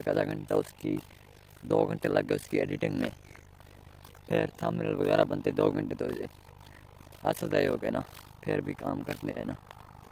एक आधा घंटा उसकी दो घंटे लग गए उसकी एडिटिंग में फिर थंबनेल वगैरह बनते दो घंटे तो दाई हो गए ना फिर भी काम करते हैं ना